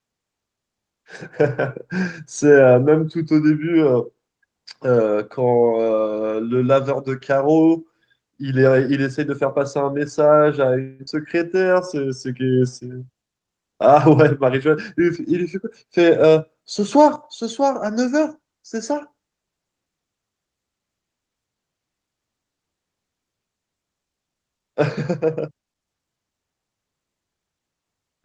C'est euh, même tout au début, euh, euh, quand euh, le laveur de carreaux, il, est, il essaye de faire passer un message à une secrétaire, c'est c'est que- c'est- Ah ouais, Marie-Jo, il lui fait il lui fait quoi? Il fait euh, ce soir, ce soir à neuf heures, c'est ça?